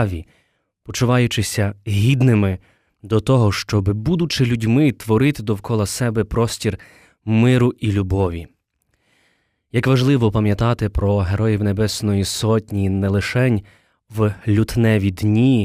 почуваючися гідними до того, щоб, будучи людьми, творити довкола себе простір миру і любові. Як важливо пам'ятати про Героїв Небесної Сотні не лишень в лютневі дні